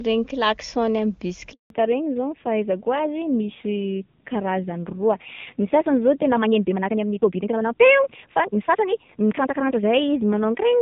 klaxon-ny amy bisikleta regny zao ny fahaizako azy, misy karazany roa: ny sasany zao tena magneno be manahaka ny amin’ny tômbily iny tena manao paim! Fa ny sasany, m- krantsakrantsa zay izy manao